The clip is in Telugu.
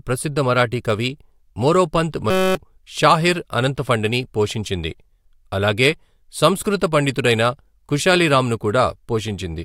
ప్రసిద్ధ మరాఠీ కవి మోరోపంత్ షాహిర్ అనంతఫండిని పోషించింది అలాగే సంస్కృత పండితుడైన ఖుషాలి రామ్ను కూడా పోషించింది.